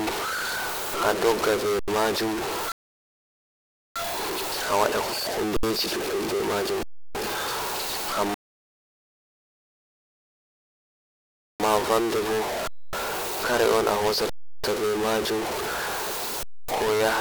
jeyaaɓe e tawti laawol e ko ɗum heɓugol maɓɓe ngal, ko tawti carwo e noyiɗɗo. Literature jeyaaɓe hokkata firtiimaaji moƴƴi e ɗeɗe keewɗi ko waɗtude laawol noyiɗɗo e moƴƴi haajaaɓe. Kono, waɗde literature no waawi njama faami ko moƴƴi e nder keewɗi ngal hayɓe, e waɗde tawa